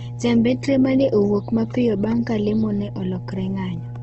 Jambetre ma ne owuok mapiyo bang’ ka lemo ne olokore ng'anyo.